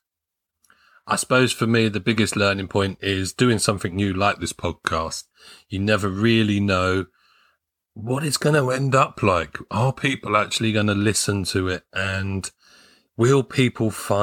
I suppose for me, the biggest learning point is doing something new like this podcast. You never really know what it's going to end up like. Are people actually going to listen to it? And will people find